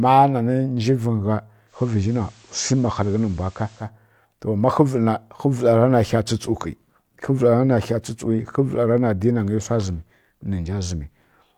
magha nanǝ nghiwvungha khǝ vǝzhina wsu makhalaghǝ nǝmbwa ka to ma khǝ vǝlǝ na khǝvǝlara na hya tsutsuiu khǝ vǝlara na kha dǝdi wsa zǝmi nǝnja zǝmi